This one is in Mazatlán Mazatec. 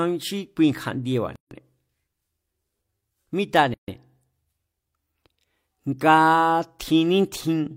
xí kui kja̱ndieba̱ne̱, mítane̱ nga tjin nítjin,